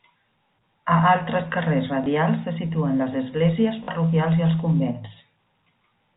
A altres carrers radials se situen les esglésies parroquials i els convents.